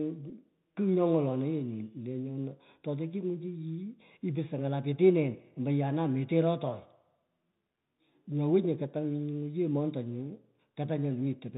kigh nyc ng'olonoί totikimi chi yin, ipusto ng'alo pitinen. ya naa meterotoi. Ngo winyi katang'u yo montanyu, kata nyoni, wi topeno